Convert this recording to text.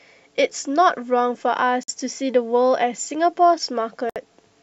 it's not wrong for us to see the world as Singapore's market